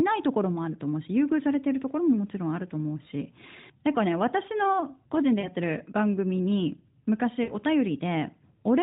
ん、ないところもあると思うし優遇されてるところももちろんあると思うしなんかね私の個人でってる番組に昔お便りで俺